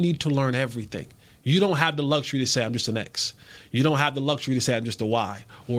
need to learn everything. You don't have the luxury to say, I'm just an X. You don't have the luxury to say, I'm just a Y or